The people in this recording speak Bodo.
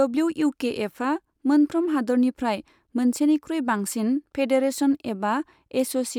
डब्ल्युइउकेएफआ मोनफ्रोम हादोरनिफ्राय मोनसेनिख्रुइ बांसिन फेडरेशन एबा